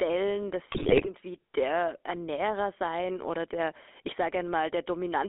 stellen, dass sie irgendwie der Ernährer sein oder der, ich sage einmal, der dominante